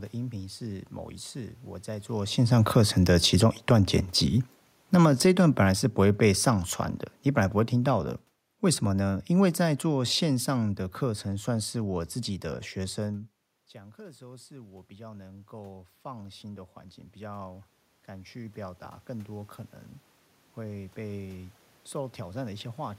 的音频是某一次我在做线上课程的其中一段剪辑。那么这段本来是不会被上传的，你本来不会听到的。为什么呢？因为在做线上的课程，算是我自己的学生讲课的时候，是我比较能够放心的环境，比较敢去表达更多可能会被受挑战的一些话